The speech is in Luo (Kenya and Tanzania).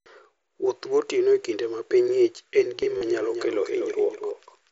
Wuoth gotieno e kinde ma piny ng'ich en gima nyalo kelo hinyruok.